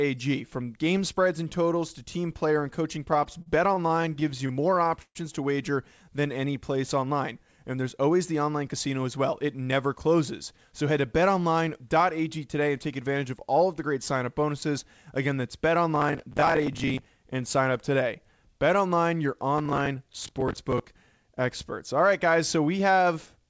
From game spreads and totals to team player and coaching props, betonline gives you more options to wager than any place online. And there's always the online casino as well. It never closes. So head to betonline.ag today and take advantage of all of the great sign up bonuses. Again, that's betonline.ag and sign up today. BetOnline, your online sportsbook experts. All right, guys. So we have